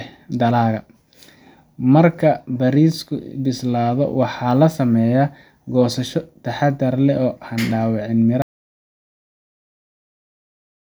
dalaga marku bariskaa bislaado waxaa lasameyaa gosasha taxadar leh,